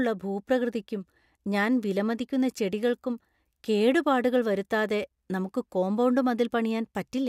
ഭൂപ്രകൃതിക്കും ഞാൻ വിലമതിക്കുന്ന ചെടികൾക്കും കേടുപാടുകൾ വരുത്താതെ നമുക്ക് കോമ്പൗണ്ട് മതിൽ പണിയാന്‍ പറ്റില്ലേ?